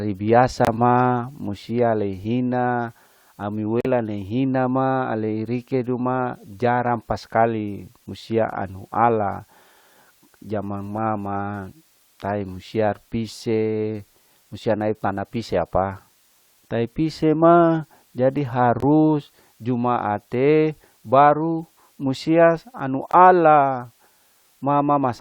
hari biasa ma musia lei hina ami wela nei hina ma alei rikeduma jarang paskali, jarang anu ala, jaman mama tahi musia pise musia nai tana pise apa tai pise ma jadi harus jumaate baru musia anu ala, mama masa